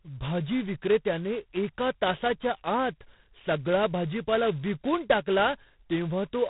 भाजी विक्रेत्याने एका तासाच्या आत सगळा भाजीपाला विकून टाकला तेव्हा तो